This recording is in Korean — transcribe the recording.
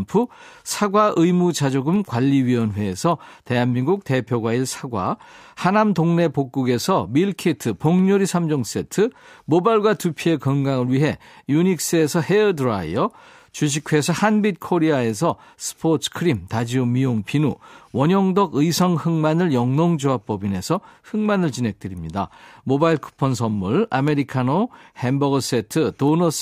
샴푸, 사과 의무자조금 관리위원회에서 대한민국 대표과일 사과, 하남 동네 복국에서 밀키트, 복요리 3종 세트, 모발과 두피의 건강을 위해 유닉스에서 헤어드라이어, 주식회사 한빛코리아에서 스포츠 크림, 다지오 미용 비누, 원형덕 의성 흑마늘 영농조합법인에서 흑마늘 진행드립니다. 모바일 쿠폰 선물, 아메리카노, 햄버거 세트, 도넛